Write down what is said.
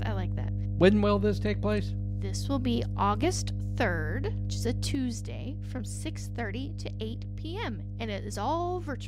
I like that. When will this take place? This will be August 3rd, which is a Tuesday from 6:30 to 8 p.m. and it is all virtual.